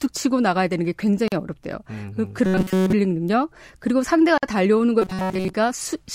치고 나가야 되는 게 굉장히 어렵대요. 그, 음 그런 드리블링 능력 그리고 상대가 달려오는 걸 봐야 되니까 수,